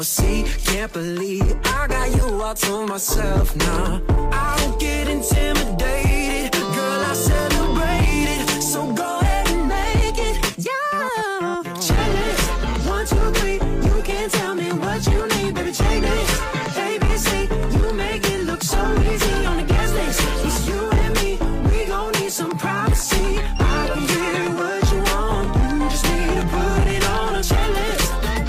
See, can't believe I got you all to myself now. Nah, I don't get intimidated, girl. I celebrate it, so go ahead and make it. Yeah, check this. One, two, three. You can tell me what you need, baby. Check this. ABC, you make it look so easy on the guest list. It's you and me. We gon' need some privacy.